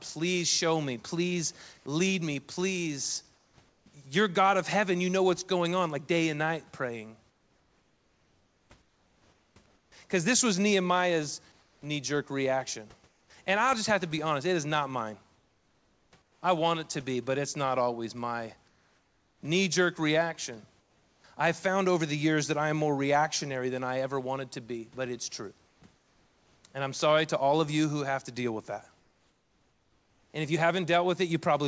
please show me. Please lead me. Please. You're God of heaven. You know what's going on, like day and night praying. Because this was Nehemiah's knee jerk reaction. And I'll just have to be honest, it is not mine. I want it to be, but it's not always my knee jerk reaction. I've found over the years that I am more reactionary than I ever wanted to be, but it's true. And I'm sorry to all of you who have to deal with that. And if you haven't dealt with it, you probably